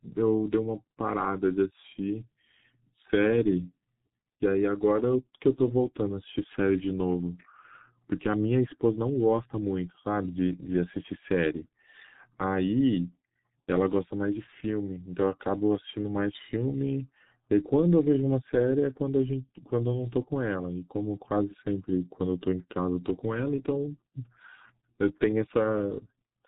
eu dei uma parada de assistir série, e aí agora eu- que eu tô voltando a assistir série de novo. Porque a minha esposa não gosta muito, sabe, de, de assistir série. Aí ela gosta mais de filme, então eu acabo assistindo mais filme. E aí, quando eu vejo uma série é quando a gente, quando eu não tô com ela. E como quase sempre quando eu tô em casa eu tô com ela, então eh, tem essa